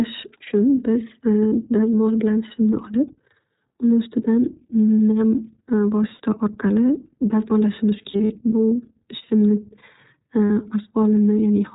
uchun biz dazmol bilan shimni olib uni ustidan nam vosita orqali dazmollashimiz kerak bu shimni ahvolini yani